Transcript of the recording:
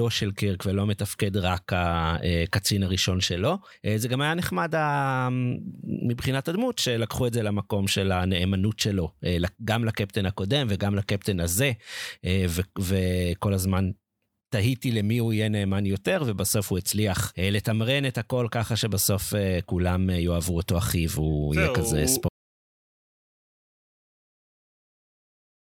של קירק ולא מתפקד רק הקצין הראשון שלו. זה גם היה נחמד מבחינת הדמות שלקחו את זה למקום של הנאמנות שלו, גם לקפטן הקודם וגם לקפטן הזה, וכל הזמן תהיתי למי הוא יהיה נאמן יותר, ובסוף הוא הצליח אה, לתמרן את הכל ככה שבסוף אה, כולם אה, יאהבו אותו הכי, והוא יהיה כזה ספוקי